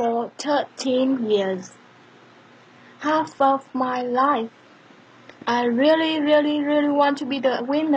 for 13 years half of my life. I really, really, really want to be the winner